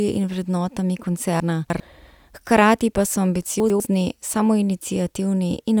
in vrednotami koncerna, hkrati pa so ambiciozni, samoiniciativni,